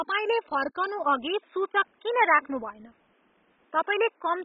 तपाईँले फर्कनुअघि सूचक किन राख्नुभएन? तपाईँले